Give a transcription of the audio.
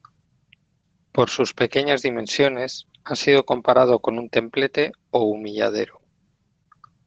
Por sus pequeñas dimensiones, ha sido comparado con un templete o humilladero.